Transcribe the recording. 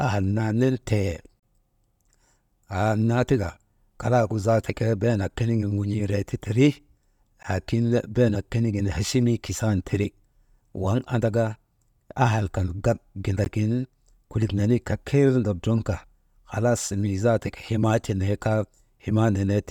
ahal naa nentee, haa annnaa tika kalagu zaate ke Beenak konigin ŋun̰iiree ti tiri, lakin Beenak kenigin hesimii kisan tiri, waŋ anndaka ahal nenek kan gak gindagin kulik nenek kaa kir ndodroŋka, halas mii kaa himaa ti nee kaa himaa nenee